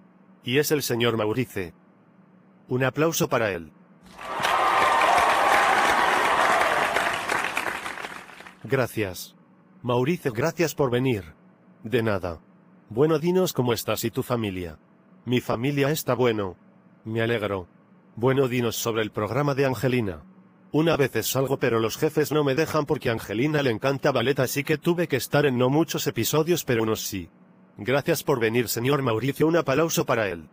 Y es el señor Maurice. Un aplauso para él. Gracias. Mauricio, gracias por venir. De nada. Bueno, dinos cómo estás y tu familia. Mi familia está bueno. Me alegro. Bueno, dinos sobre el programa de Angelina. Una vez salgo pero los jefes no me dejan porque a Angelina le encanta ballet así que tuve que estar en no muchos episodios pero unos sí. Gracias por venir señor Mauricio, un aplauso para él.